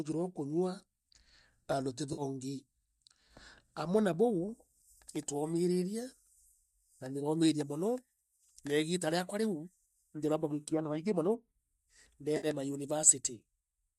vuuji vuvia ukunywa rutithangi amwe na bou iturameseerie na ndiraamiria mono negita riakwe riu ndiraumba wikia aana baingi meno ndene e mauniversity.